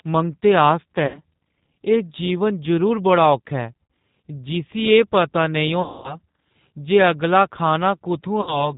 मंगते आस्तै एह् जीवन जरूर बड़ा औखा ऐ जिस्सी एह् पता नेईं जे अगला खाना कु'त्थुआं औग।